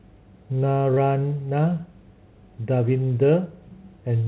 Naraina Davinder and